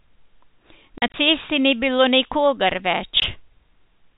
Na cesti ni bilo nikogar več.